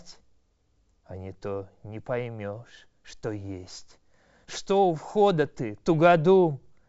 а не то не поймешь, что есть. Что у входа ты, тугодум?